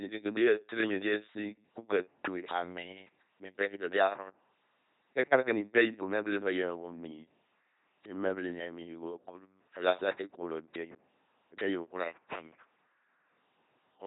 do oye a´train nyodi asi ku katue amoin mo ipe ku idi odi arol ke /kar ken ebia iboom mi aghi agho aniin di mi ma bile ni amigh ookonom mi abile asighe aki ekool ode ayoor, ode ayoor kura pam ghan.